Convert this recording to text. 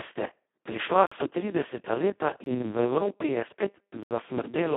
veste, prišla so trideseta leta in v Evropi je spet zasmrdelo